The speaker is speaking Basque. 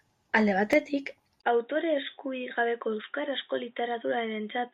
Alde batetik, autore-eskubide gabeko euskarazko literaturarentzat